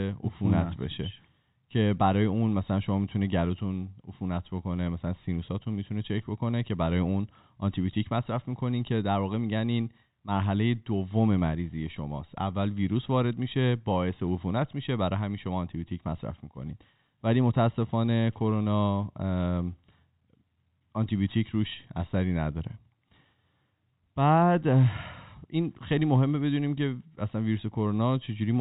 عفونت بشه که برای اون مثلا شما میتونه گلوتون عفونت بکنه مثلا سینوساتون میتونه چک بکنه که برای اون آنتیبیوتیک مصرف میکنین که در واقع میگن این مرحله دوم مریضی شماست اول ویروس وارد میشه باعث عفونت میشه برای همین شما آنتیبیوتیک مصرف میکنید ولی متاسفانه کرونا آنتیبیوتیک روش اثری نداره بعد این خیلی مهمه بدونیم که اصلا ویروس کرونا چجوری